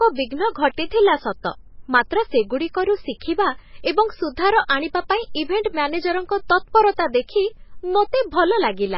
ବିଘ୍ନ ଘଟିଥିଲା ସତ, ମାତ୍ର ସେଗୁଡ଼ିକରୁ ଶିଖିବା ଏବଂ ସୁଧାର ଆଣିବା ପାଇଁ ଇଭେଣ୍ଟ ମ୍ୟାନେଜରଙ୍କ ତତ୍ପରତା ଦେଖି ମୋତେ ଭଲ ଲାଗିଲା।